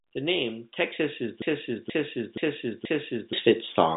The name "Texas Is the Misfits song,